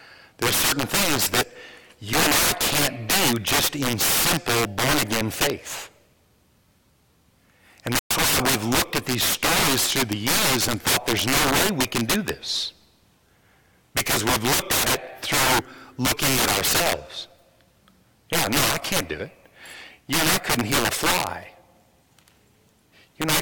There are certain things that you and I can't do just in simple born again faith. And that's why we've looked at these stories through the years and thought there's no way we can do this. Because we've looked at it through looking at ourselves. Yeah, no, I can't do it. You and I couldn't heal a fly. You and I